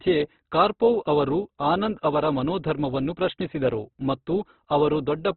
ಮಧ್ಯೆ, ಕಾರ್ಪೋವ್ ಅವರು ಆನಂದ್ ಅವರ ಮನೋಧರ್ಮವನ್ನು ಪ್ರಶ್ನಿಸಿದರು ಮತ್ತು ಅವರು ದೊಡ್ಡ